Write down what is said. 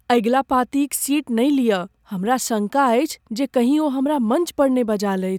अगिला पाँती क सीट नहि लियऽ। हमरा शङ्का अछि जे कहीं ओ हमरा मञ्च पर ने बजा लेथि